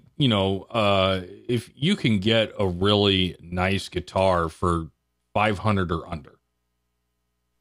you know, uh, if you can get a really nice guitar for five hundred or under,